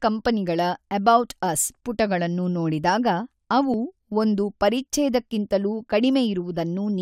ಕಂಪನಿಗಳ “about us” ಪುಟಗಳನ್ನು ನೋಡಿದಾಗ ಅವು ಒಂದು ಪರಿಛ್ಛೇದಕ್ಕಿಂತಲೂ ಕಡಿಮೆಯಿರುವುದನ್ನು